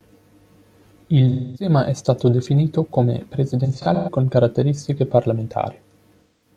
Il sistema è stato definito come "presidenziale con caratteristiche parlamentari".